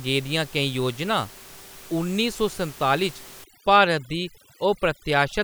गेदियां केईं योजनां उन्नी सौ संताली च भारत दी अप्रत्याशत